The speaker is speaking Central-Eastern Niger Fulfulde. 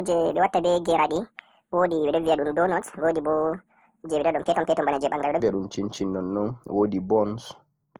je ɓewatta be geraɗe, wodi donut be shin-shin